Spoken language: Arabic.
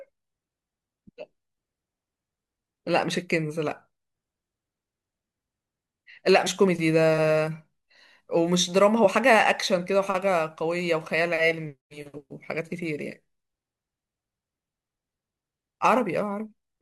لا مش الكنز لا لا مش كوميدي ده ومش دراما هو حاجة أكشن كده وحاجة قوية وخيال علمي وحاجات كتير يعني عربي اه عربي